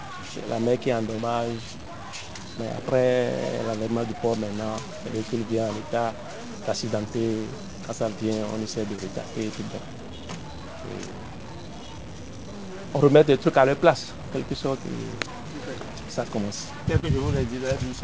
la mer qui est en dommage. Mais après l'avènement du port maintenant, les véhicules viennent en état accidenté Quand ça vient, on essaie de retaper, et tout bon. on remet des trucs à leur place, en quelque sorte, et ça commence. Tel que je vous l'ai dit, vu ça